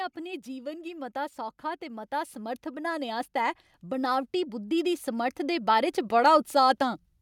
अपने जीवन गी मता सौखा ते मता समर्थ बनाने आस्तै बनावटी बुद्धी दी समर्थ दे बारे च बड़ा उत्साहत आं।